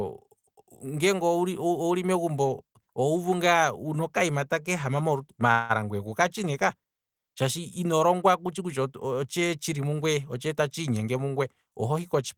ngeenge owuli megumbo, ohuuvu ngaa wuna okayima ta keehama molutu, maala ngweye ku katshi kaa, shaashi ino longwa kutshi kutya otshike tshili mungweye otshee tatshi inyenge mungweye, ohohi